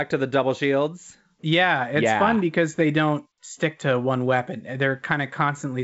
to the double shields. Yeah, it's yeah. fun because they don't stick to one weapon. They're kind of constantly